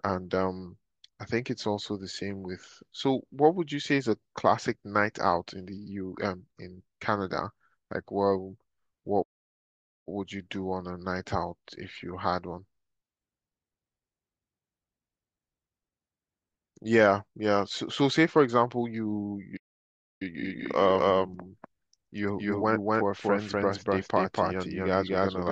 and um, I think it's also the same with. So, what would you say is a classic night out in the EU, um, in Canada? Like, well, what would you do on a night out if you had one? Yeah, yeah. So, so say for example, you, you, you um you you went for a friend's birthday party and you guys were gonna like hit up a couple spots.